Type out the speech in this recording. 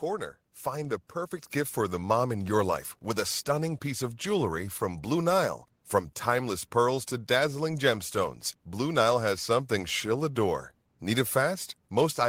corner. Find the perfect gift for the mom in your life with a stunning piece of jewelry from Blue Nile. From timeless pearls to dazzling gemstones, Blue Nile has something she'll adore. Need it fast? Most